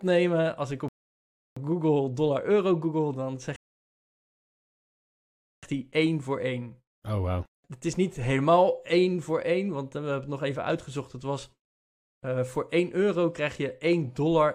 opnemen, als ik op Google dollar-euro google, dan zegt hij 1 voor 1. Oh, wow. Het is niet helemaal 1 voor 1, want we hebben het nog even uitgezocht. Het was uh, voor 1 euro krijg je 1 dollar